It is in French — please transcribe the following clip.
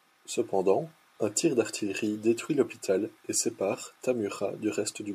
Cependant, un tir d'artillerie détruit l'hôpital et sépare Tamura du reste du